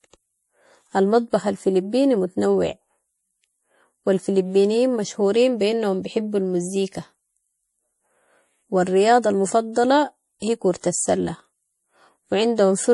المطبخ الفلبيني متنوع و الفلبينيين مشهورين بانهم بحبوا المزيكا و الرياضة المفضلة هي كورة السلة و عندهم فرق